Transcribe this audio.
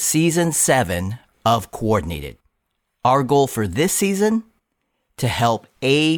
season seven of Coordinated. Our goal for this season? To help AP